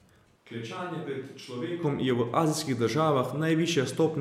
Klečanje pred človekom je v azijskih državah najvišja stopnja